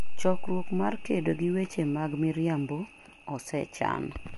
Chokruok mar kedo gi weche mag miriambo osechan.